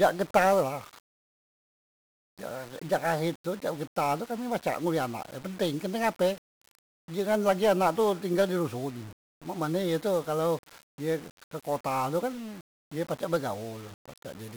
jak getah tu lah, jak ngahet tu jak getah tu kami macak nguliah anak yang penteng, karne ngape giliran lagi anak tu tinggal di doson, mak mane ye tu kalau ye ke kota tu kan ye pacak begaol, pacak jadi